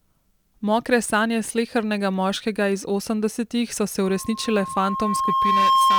Mokre sanje slehernega moškega iz osemdesetih so se uresničile fantom skupine